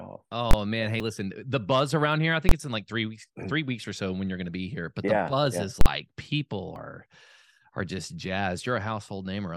off. Oh man. Hey, listen, the buzz around here, I think it's in like three weeks, mm. three weeks or so when you're going to be here, but yeah, the buzz yeah. is like people are, are just jazzed. You're a household name around